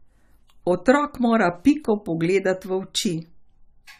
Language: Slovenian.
Otrok mora Piko pogledati v oči!